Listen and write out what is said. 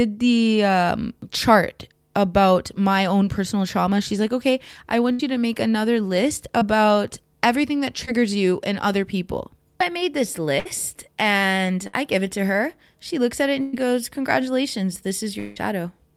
did the um, chart about my own personal trauma, she's like, okay, I want you to make another list about everything that triggers you in other people. I made this list and I give it to her. She looks at it and she goes, Congratulations, this is shadow.